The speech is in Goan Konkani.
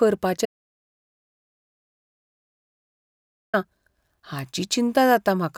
करपाचें हाची चिंता जाता म्हाका.